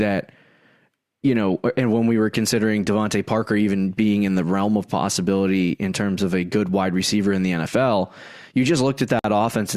that you know, and when we were considering DeVante Parker even being in the realm of possibility in terms of a good wide receiver in the NFL, you just looked at that offense